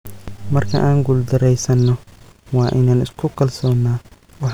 "Marka aan guuldareysano, waa in aan isku kalsoonaano waxa